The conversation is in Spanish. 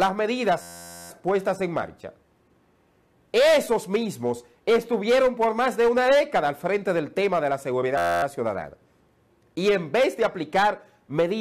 las medidas puestas en marcha. Esos mismos estuvieron por más de una década al frente del tema de la seguridad ciudadana. Y en vez de aplicar